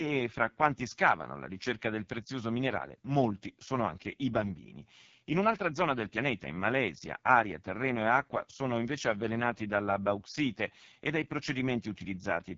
e fra quanti scavano alla ricerca del prezioso minerale molti sono anche i bambini. In un'altra zona del pianeta, in Malesia, aria, terreno e acqua sono invece avvelenati dalla bauxite e dai procedimenti utilizzati